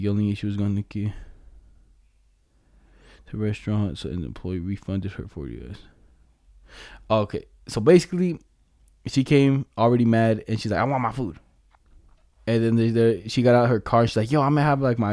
yelling she was going to get to the restaurant. So an employee refunded her forty dollars. Okay, so basically, she came already mad, and she's like, "I want my food." And then they, she got out her car. She's like, "Yo, I'm gonna have like my